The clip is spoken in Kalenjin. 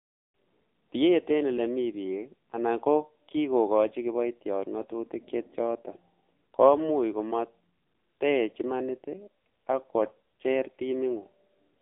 Tiet en ele mi bik, alan ko kikochi kiboitiot ngatutik chechoton, komuch komatech imanit ak kocher timingung.